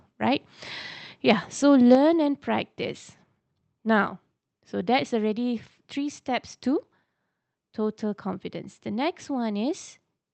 right? yeah, so learn and practice. Now, so that's already three steps to total confidence. The next one is